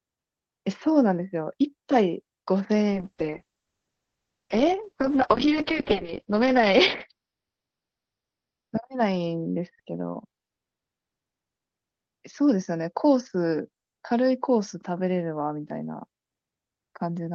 え、そうなんですよ。1杯5000円って、えそんなお昼休憩に飲めない 飲めないんですけど、そうですよね。コース、軽いコース食べれるわ、みたいな感じな